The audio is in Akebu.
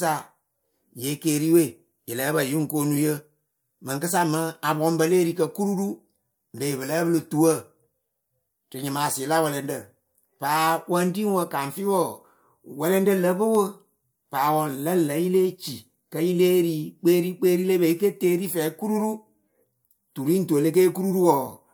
ye ekeriyɨwe yɨ lǝ́ǝ pǝ yɨŋ koonu yɨ. mɨŋkɨsa mɨŋ apɔŋpǝ le erikǝ kururu be pɨ lǝ́ǝ pɨlɨ tuwǝ Rɨ nyɩmasɩ la wɛlɛŋɖǝ paa wɨriŋwǝ kaŋfɩ wɔɔ, wɛlɛŋɖǝ lǝ pɨ wɨ paa wǝ lǝŋlǝ yɨ lée ci kǝ yɨ lée ri kperi kperi le pee ke teri fɛɛ kururu. turiŋtu e le ke yee kururu wɔɔ,